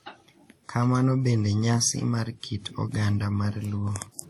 Kamano bende, nyasi mar kit oganda mar luo,